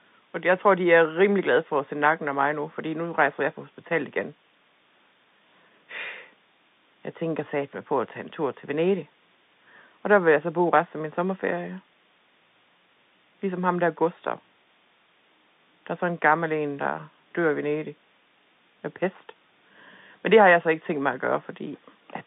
Og jeg tror, de er rimelig glade for at se nakken af mig nu, fordi nu rejser jeg fra hospitalet igen. Jeg tænker sat mig på at tage en tur til Venedig. Og der vil jeg så bo resten af min sommerferie. Ligesom ham der Gustav. Der er sådan en gammel en, der dør i Venedig. Af pest. Men det har jeg så ikke tænkt mig at gøre, fordi at,